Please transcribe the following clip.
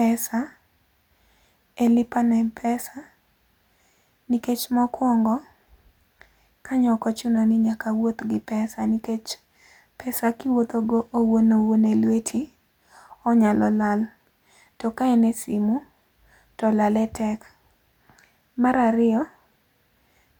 Mpesa e Lipa na Mpesa nikech mokuongo, kanyo okochuna ni nyaka awuoth gi pesa nikech pesa kiwuothogo owuon owuon e lweti, onyalo lal. To ka en e simu to lale tek. Mar ariyo,